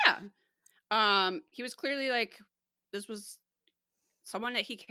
Yeah. Um, he was clearly like this was someone that he